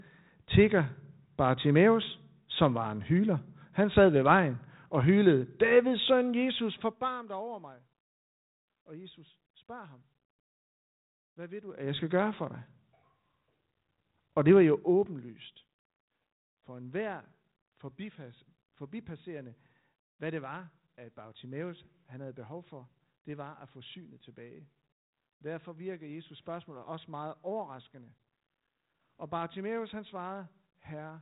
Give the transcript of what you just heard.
tigger Bartimaeus, som var en hyler. Han sad ved vejen og hylede, Davids søn Jesus, forbarm dig over mig. Og Jesus spørger ham, hvad vil du, at jeg skal gøre for dig? Og det var jo åbenlyst for enhver forbipasserende, hvad det var, at Bartimaeus han havde behov for. Det var at få synet tilbage. Derfor virker Jesus spørgsmål også meget overraskende. Og Bartimaeus han svarede, Herre,